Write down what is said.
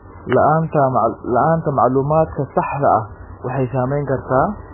La'aanta macluumaadka saxda ah waxay saameyn kartaa.